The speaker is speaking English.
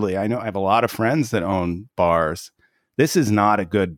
I know I have a lot of friends that own bars. This is not a good